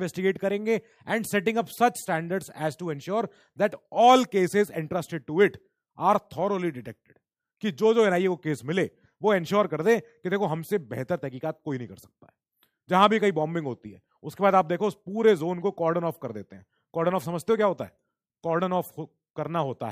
investigate करेंगे and setting up such standards as to ensure that all cases interested to it are thoroughly detected कि जो जो NIA को case मिले वो इंश्योर कर दे कि देखो हमसे बेहतर तहकीकत कोई नहीं कर सकता है जहां भी कहीं बॉम्बिंग होती है उसके बाद आप देखो उस पूरे जोन को कॉर्डन ऑफ कर देते हैं कॉर्डन ऑफ समझते हो क्या होता है कॉर्डन ऑफ करना होता